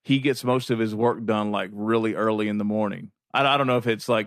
he gets most of his work done like really early in the morning. I, I don't know if it's like